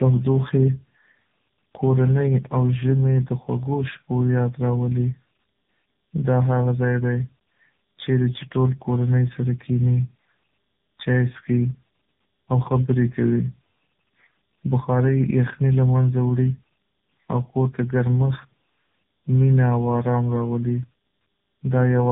تودوخې، کورنۍ او ژمي د خوږو شپو یاد راولي دا هغه ځای دی چیرې چې ټول کورنۍ سره کښېني، چای څښي او خبرې کوي. بخارۍ یخنۍ له منځه وړي او کور ته ګرمښت، مینه او ارام راولي. دا